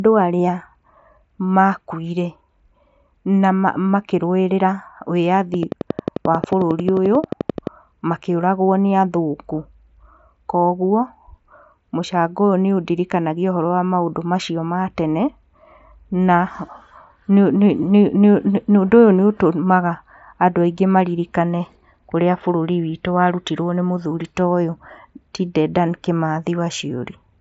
andũ arĩa makuire, na makĩruĩrĩra wĩyathi wa bũrũri ũyũ, makĩũragwo nĩ athũngũ, koguo, mũcango ũyũ nĩ ũndirikanagia ũhoro wa maũndũ macio ma tene, na nĩ nĩ nĩ ũndũ ũyũ nĩũtũmaga andũ aingĩ maririkane ũrĩa bũrũri witũ warutirwo nĩ muthuri ta ti Dedan Kĩmathi waciuri.